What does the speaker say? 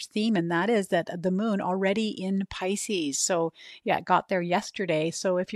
theme, and that is that the moon already in Pisces. So yeah, it got there yesterday. So if